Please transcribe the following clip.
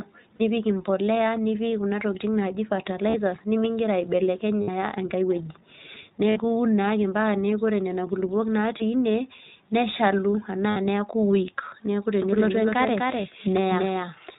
nipik embolea nipik kuna tokiting naaji fertilizers nimingira aibelekeny aya enkae eweji. Neeku iun naake mpaka neeku ore nena kulukuok naatiika ine, neshaku enaa neeku weak neeku tenelotu enkare neya